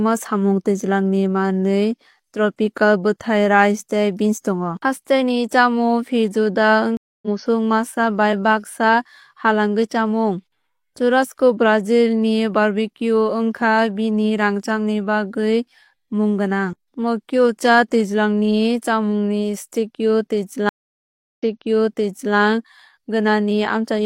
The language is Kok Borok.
samung twijlangni manwi tropical bwthai rice tei beans tongo. Hasteni chamung feijoada wngkha musuk masa bai baksa halangui chamung. Churrasco Brazil ni barbecue wngkha bini rangchakni bagwi mung gwnang. Moqueca twijlangni chamungni stew twijlang ganani amchaio